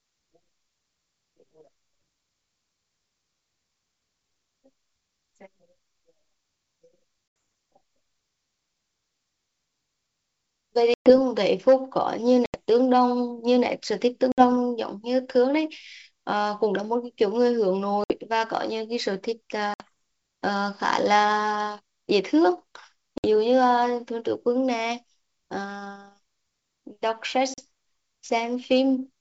Vậy thì thường thấy Phúc có như nét tương đồng, như nét sở thích tương đồng giống như thường đấy. Ờ, cũng là một cái kiểu người hướng nội và có những cái sở thích à, ờ, khá là dễ thương. Ví dụ như uh, thường tử quân nè, ờ, đọc sách, xem phim.